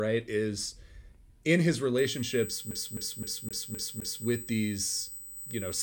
right, is in his relationships with these, you know, sex workers,